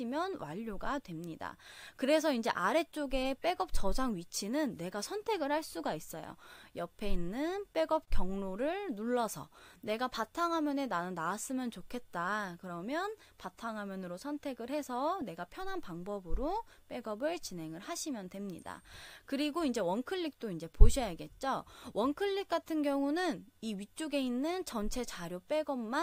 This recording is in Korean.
하시면 완료가 됩니다. 그래서 이제 아래쪽에 백업 저장 위치는 내가 선택을 할 수가 있어요. 옆에 있는 백업 경로를 눌러서 내가 바탕화면에 나는 나왔으면 좋겠다. 그러면 바탕화면으로 선택을 해서 내가 편한 방법으로 백업을 진행을 하시면 됩니다. 그리고 이제 원클릭도 이제 보셔야겠죠. 원클릭 같은 경우는 이 위쪽에 있는 전체 자료 백업만